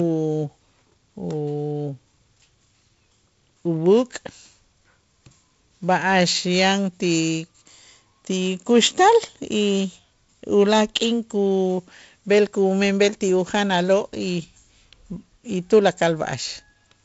u- ub'äk' b'a'ax yan ti- ti kuxtal y ulaak' k'in kub'el kumenb'el ti ujanaloo' y tulakal b'a'ax.